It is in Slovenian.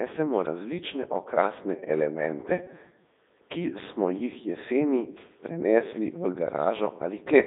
prinesemo različne okrasne elemente, ki smo jih jeseni prenesli v garažo ali klet.